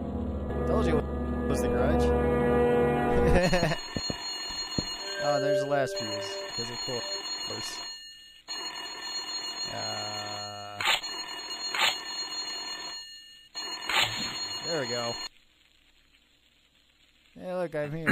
Told you it was the grudge. oh, there's the last fuse. Because of course. Uh, there we go. Hey, look, I'm